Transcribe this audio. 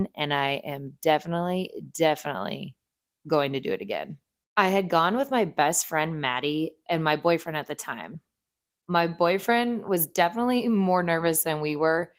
and I am definitely, definitely going to do it again. I had gone with my best friend, Maddie, and my boyfriend at the time. My boyfriend was definitely more nervous than we were,